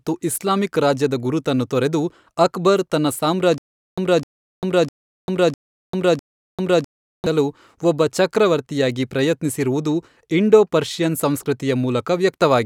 ಮತ್ತು ಇಸ್ಲಾಮಿಕ್ ರಾಜ್ಯದ ಗುರುತನ್ನು ತೊರೆದು, ಅಕ್ಬರ್ ತನ್ನ ಸಾಮ್ರಾಜ್ಯದ ಒಂದುಗೂಡಿಸಲು ಒಬ್ಬ ಚಕ್ರವರ್ತಿಯಾಗಿ ಪ್ರಯತ್ನಿಸಿರುವುದು, ಇಂಡೋ ಪರ್ಷಿಯನ್ ಸಂಸ್ಕೃತಿಯ ಮೂಲಕ ವ್ಯಕ್ತವಾಗಿದೆ.